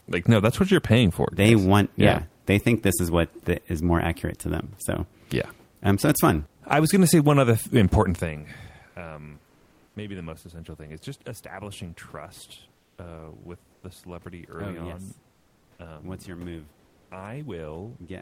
like no that's what you're paying for guys. they want yeah. yeah. they think this is what is more accurate to them so yeah um so it's fun i was going to say one other th- important thing um maybe the most essential thing is just establishing trust uh with the celebrity early oh, yes. on um, what's your move I will get